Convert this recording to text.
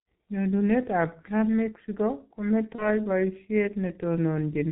Nyonunet ab Trump Mexico , kometo boisiet netononjin